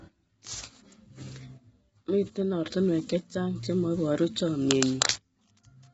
Mito ortinwek che chang' che muaboru chamyenyu